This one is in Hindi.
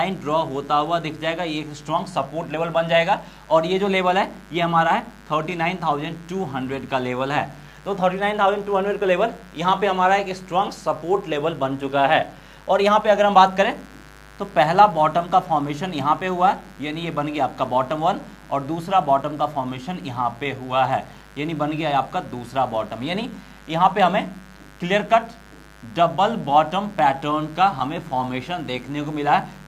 लाइन ड्रॉ होता हुआ दिख जाएगा ये एक स्ट्रॉन्ग सपोर्ट लेवल बन जाएगा और ये जो लेवल है ये हमारा है हंड्रेड का लेवल है तो thirty nine thousand two hundred का लेवल यहाँ पे हमारा एक स्ट्रांग सपोर्ट लेवल बन चुका है और यहाँ पे अगर हम बात करें तो पहला बॉटम का फॉर्मेशन यहाँ पे हुआ है यानी ये बन गया आपका बॉटम वन और दूसरा बॉटम का फॉर्मेशन यहाँ पे हुआ है यानी बन गया आपका दूसरा बॉटम यानी यहाँ पे हमें clear cut double bottom pattern का हमें फॉर्मेशन देखने को मिला है